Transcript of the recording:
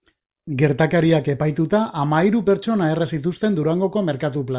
Gertakariak epaituta hamahiru pertsona erre zituzten Durangoko merkatu